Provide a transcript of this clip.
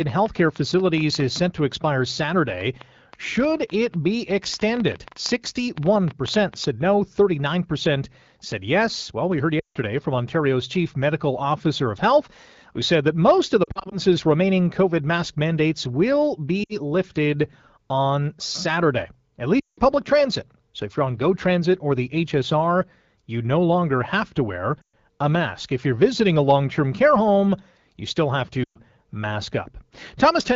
in healthcare facilities is set to expire Saturday. Should it be extended? 61% said no, 39% said yes. Well, we heard yesterday from Ontario's Chief Medical Officer of Health, who said that most of the province's remaining COVID mask mandates will be lifted on Saturday, at least public transit. So if you're on GO Transit or the HSR, you no longer have to wear a mask. If you're visiting a long term care home, you still have to mask up. Thomas